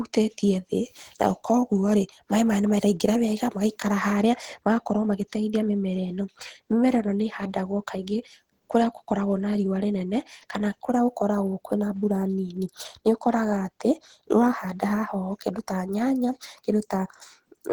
ndĩhutĩtie thĩ, no koguo rĩ, maĩ maya nĩmaraingĩra wega, magaikara harĩa, magakorwo magĩteithia mĩmera ĩno, mĩmera ĩno nĩhandagwo kaingĩ, kũrĩa gũkoragwo na riũa rĩnene, kana kũrĩa gũkoragwo kwĩna mbura nini, nĩũkoraga atĩ, nĩwahanda haha ũ kĩndũ ta nyanya, kĩndũ ta,